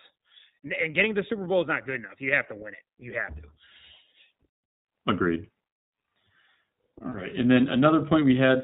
And getting the Super Bowl is not good enough. You have to win it. You have to. Agreed. All right, and then another point we had.